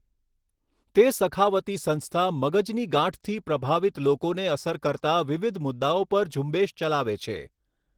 તે સખાવતી સંસ્થા મગજની ગાંઠથી પ્રભાવિત લોકોને અસર કરતા વિવિધ મુદ્દાઓ પર ઝુંબેશ ચલાવે છે.